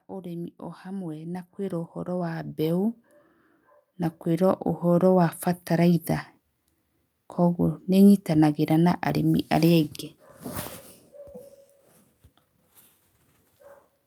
ũrĩmi. O hamwe na kwĩrwo ũhoro wa mbeũ na kwĩrwo ũhoro wa bataraitha. Kwoguo nĩ nyitanagĩra na arĩmi arĩa aingĩ.